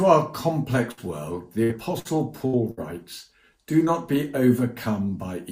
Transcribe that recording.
our complex world, the Apostle Paul writes, do not be overcome by